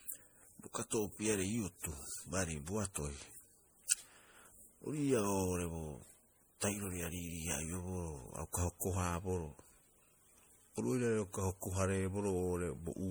Bo kato'opiarei youth baari boatoi, ori ii'aa oo'ore bo tahirori a riirii- haa'ioboroo a uka ho- haaboroo. Oru oira are uka hoko- hareeboroo oo'ore bo